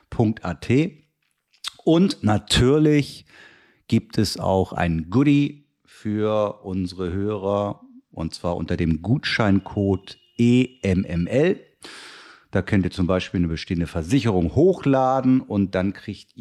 Und natürlich gibt es auch ein Goodie für unsere Hörer und zwar unter dem Gutscheincode EMML da könnt ihr zum Beispiel eine bestehende Versicherung hochladen und dann kriegt